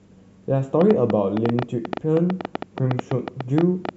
there are story about Lim Tze Peng Kang Siong Joo